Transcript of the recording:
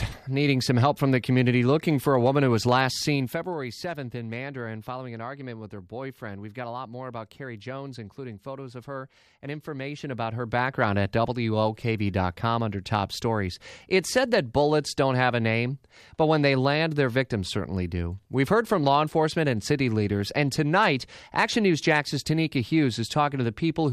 needing some help from the community looking for a woman who was last seen February 7th in Mandarin following an argument with her boyfriend. We've got a lot more about Carrie Jones including photos of her and information about her background at wokv.com under top stories. It's said that bullets don't have a name, but when they land their victims certainly do. We've heard from law enforcement and city leaders and tonight Action News Jax's Tenikka Hughes is talking to the people